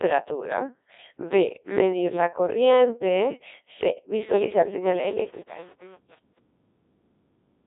temperatura. B. Medir la corriente. C. Visualizar señal eléctrica en función del tiempo.